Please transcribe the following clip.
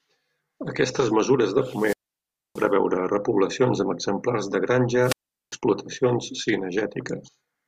Aquestes mesures de preveure repoblacions amb exemplars de granja d'explotacions cinegètiques.